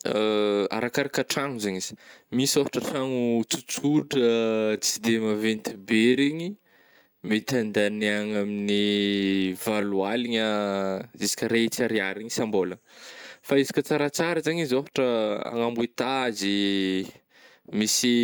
arakaraka tragno zegny izy, misy ôhatragno tsotsotra tsy de mahaventy be regny mety andagny agny amin'ny valo aligna ziska iray hetsy ariary isam-bôlagna, fa izy ka tsaratsara zegny izy ôhatra agnambo etazy, misy